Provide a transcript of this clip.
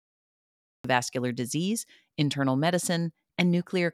cardiovascular disease, internal medicine, and nuclear